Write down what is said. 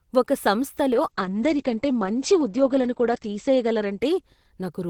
ఒక సంస్థలో అందరికంటే మంచి ఉద్యోగులను కూడా తీసేయగలరంటే నాకు